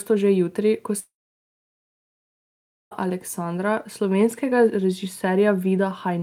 vrsto že jutri, ko Aleksandra slovenskega režiserja Vida